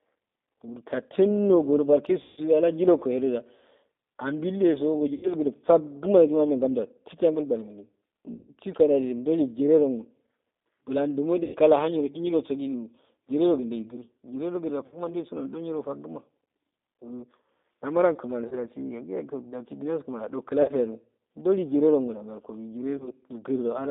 tahtennogodo barkerogi sisu alajilokoleda ambileso go jire rogo faguma yaguma anehelago ngamddu atsite angol gwanengiyo umsi kanaji umdolu jire rogunda fagum iljo niro fagum lamara kmani dasi yagi yagi yagi kkal jagi kmam ajo klafiya gu umdolu jire roguma ja ngal kko jirado ilgroadaso